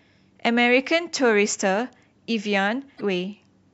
American Tourister Evian Speedway